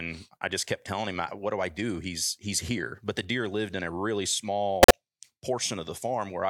I just kept telling him, "What do I do? He's he's here." But the deer lived in a really small portion of the farm where I